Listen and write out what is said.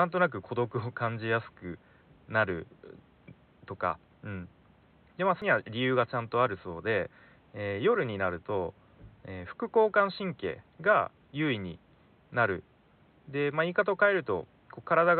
んとなく孤独を感じやすくなるとか、うん、でまあそには理由がちゃんとあるそうで、えー、夜になると、えー、副交感神経が優位になるで、まあ、言い方を変えるとこう体